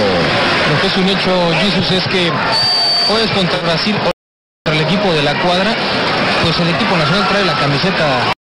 Lo que es un hecho, Jesus, es que o es contra Brasil o contra el equipo de la cuadra, pues el equipo nacional trae la camiseta